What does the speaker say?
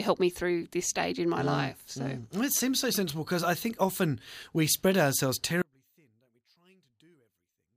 help me through this stage in my mm. life. So mm. it seems so sensible because I think often we spread ourselves terribly